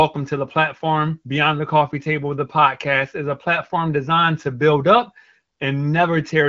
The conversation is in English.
welcome to the platform. Beyond the Coffee Table, the podcast is a platform designed to build up and never tear